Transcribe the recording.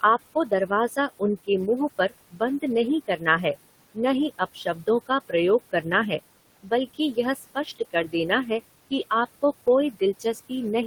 आपको दरवाज़ा उनके मुँह पर बंद नहीं करना है, न ही अपशब्दों का प्रयोग करना है, बल्कि यह स्पष्ट कर देना है कि आपको कोई दिलचस्पी